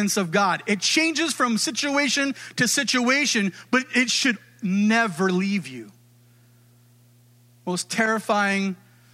of God. It changes from situation to situation, but it should never leave you. Most terrifying